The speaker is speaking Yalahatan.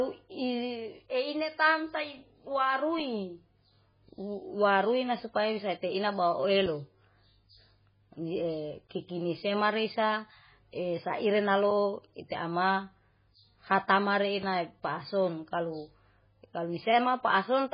i einitam sai warui, warui nasupai bisa taina mau elo. E kikini semarisa e saire nalo itiama hatamare napahson kalu kalu nisema pahason